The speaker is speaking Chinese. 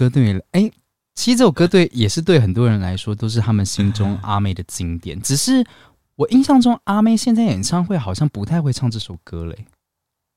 对你？哎，其实这首歌对，也是对很多人来说都是他们心中 阿妹的经典。只是我印象中阿妹现在演唱会好像不太会唱这首歌嘞。